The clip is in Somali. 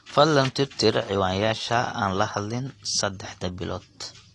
fadhlan tirtir ciwaanyasha aan lahadlin sadax bilood